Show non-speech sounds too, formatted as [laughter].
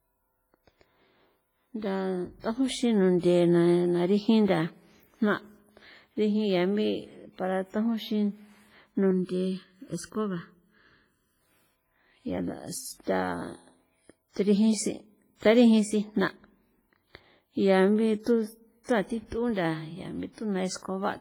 [noise] ntha taju xinunthe na na rijin ntha, jna' riji yami para tajuxi [noise] nunthe escoba [noise] yala ntha tirijisi tarijisi jna' yami tu tati t'unda yami tuni escoba